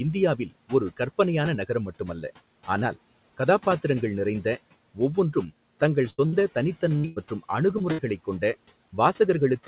இந்தியாவில் ஒரு கற்பனையான நகரம் மட்டுமல்ல, ஆனால் கதாபாத்திரங்கள் நிறைந்த, ஒவ்வொன்றும் தங்கள் சொந்த தனித்தன்மை மற்றும் அணுகுமுறைகளைக் கொண்ட, வாசகர்களுக்கு